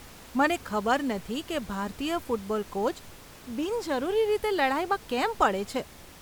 મને ખબર નથી કે ભારતીય ફૂટબોલ કોચ બિનજરૂરી રીતે લડાઈમાં કેમ પડે છે.